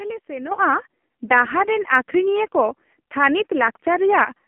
ᱨᱮᱞᱮ ᱥᱮᱱᱚᱜᱼᱟ ᱰᱟᱦᱟᱨ ᱨᱮᱱ ᱟᱹᱠᱷᱨᱤᱧᱤᱭᱟᱹ ᱠᱚ ᱛᱷᱟᱹᱱᱤᱛ ᱞᱟᱠᱪᱟᱨ ᱨᱮᱭᱟᱜ